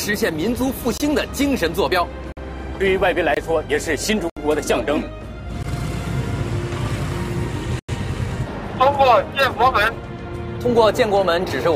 实现民族复兴的精神坐标。对于外宾来说，也是新中国的象征。通过建国门。通过建国门只是我